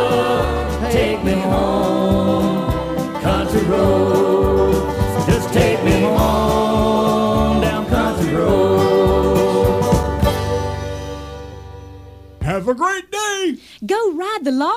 Have a great day! Go ride the log